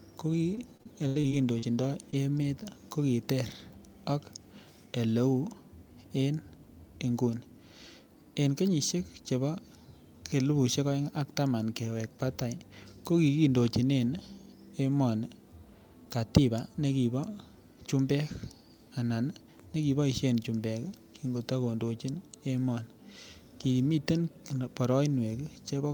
kokiolekikindochindo emet ko kiter ak oleu en inguni, en kenyishek fhebo6 elibushek oeng ak taman kewek patai ko kikindochinen emoni katiba nekibo chumbek ana nekiboishen chumbek kin kotokondochi emoni. Kimiten boroinwek chebo